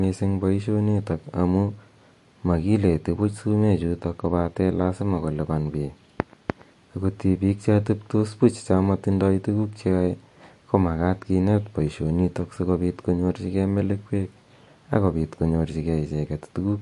missing' poishonitok amu makileti puch sumechutok kopate lasima kolipan piik. Tipiik cha tepitos puch cha matindai tuguuk che yae ko makat kineet poishonitok si kopit konyorchigei melekwek akopit konyorchigei icheget tuguuk